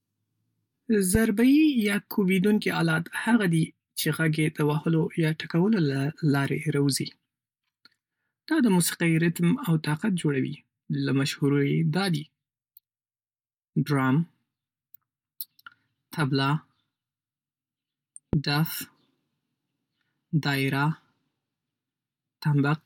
ضربي یا کوبېدونکي آلات هغه دي چې غږ یې د وهلو یا ټکولو له لارې راوځي. دا د موسیقۍ ریتم او طاقت جوړوي. له مشهورو یې دا دي: ډرم طبله دف دایره تمبک